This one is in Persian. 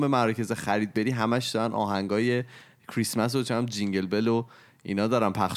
مراکز خرید بری همش دارن آهنگای کریسمس و چم جینگل بل و اینا دارن پخش